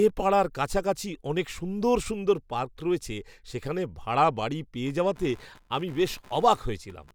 পাড়ার কাছাকাছি অনেক সুন্দর সুন্দর পার্ক রয়েছে সেখানে ভাড়া বাড়ি পেয়ে যাওয়াতে আমি বেশ অবাক হয়েছিলাম!